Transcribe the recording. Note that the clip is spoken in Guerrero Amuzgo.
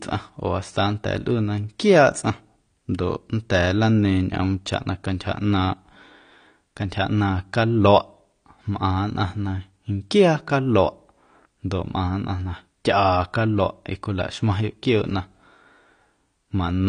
tsꞌaⁿ oo hasta nnda̱a̱ nlꞌuu na nquiaaꞌ tsꞌaⁿ ndoꞌ nnda̱a̱ nlana̱a̱ⁿ ñꞌoom chaꞌ na cantyja ꞌnaaⁿꞌ, cantyja ꞌnaaⁿꞌ caluaꞌ mꞌaⁿ nnꞌaⁿ na nquiaa caluaꞌ ndoꞌ mꞌaⁿ nnꞌaⁿ na tyꞌaa caluaꞌ ee cwilaxmaⁿyoꞌ quiooꞌ na manom